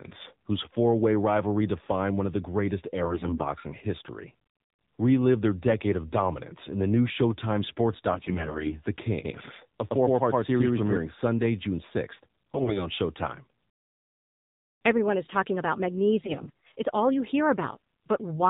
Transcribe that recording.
whose four way rivalry defined one of the greatest eras in boxing history. Relive their decade of dominance in the new Showtime sports documentary, The Kings a four part series premiering Sunday, June 6th, only on Showtime. Everyone is talking about magnesium. It's all you hear about. But